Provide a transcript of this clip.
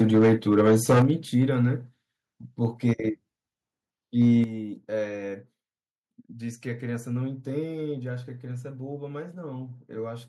de leitura, mas isso é uma mentira, né? Porque e, é, diz que a criança não entende, acha que a criança é boba, mas não. Eu acho